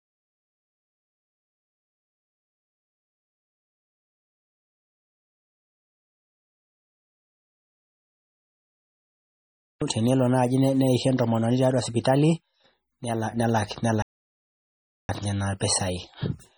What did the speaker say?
tenelo naji neisho entomononi tiatua sipitali , nelaki, nelak nena pisai